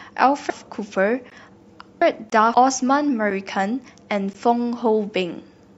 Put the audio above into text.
Alfred Duff Cooper Osman Merican and Fong Hoe Beng